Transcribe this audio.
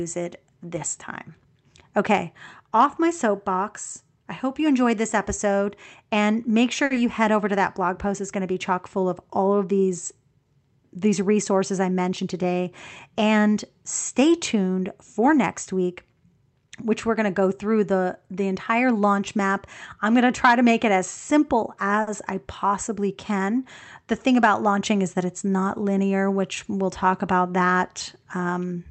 use it this time. Okay, off my soapbox I hope you enjoyed this episode and make sure you head over to that blog post. It's going to be chock full of all of these these resources I mentioned today and stay tuned for next week which we're going to go through the the entire launch map. I'm going to try to make it as simple as I possibly can. The thing about launching is that it's not linear, which we'll talk about that um,